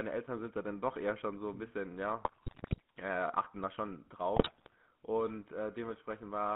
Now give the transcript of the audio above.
Eltern sind da dann doch eher schon so ein bisschen, ja, äh, achten da schon drauf. Und äh, dementsprechend war,